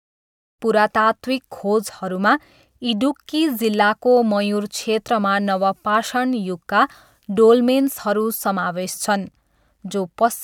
ऐतिहासिक पुरातात्त्विक खोजहरूमा इडुक्की जिल्लाको मयुर क्षेत्रमा नवपाषाण युगका डोलमेन्सहरू समावेश छन्, जो